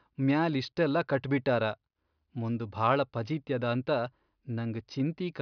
ಮ್ಯಾಲ್ ಇಷ್ಟೆಲ್ಲಾ ಕಟ್ಬಿಟ್ಟಾರ, ಮುಂದ್ ಭಾಳ ಫಜೀತ್ಯದಾಂತ ನಂಗ್ ಚಿಂತಿ